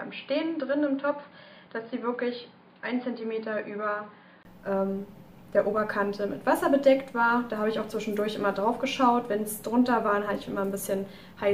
im Stehen drin im Topf, dass sie wirklich 1 cm über ähm, der Oberkante mit Wasser bedeckt war. Da habe ich auch zwischendurch immer drauf geschaut. Wenn es drunter war, dann hatte ich immer ein bisschen